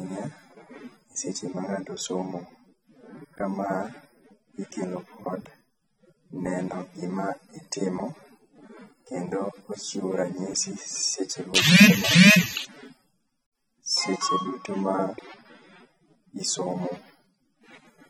ahinya seche ma ng'ato somo. Ka ma ikelo kod neno gima itimo, kendo ochiwo ranyisi seche go duto ma, seche duto ma isomo.